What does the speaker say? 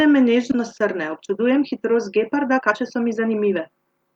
me nežnost lahkotnost srne, občudujem hitrost geparda, kače so mi zanimive.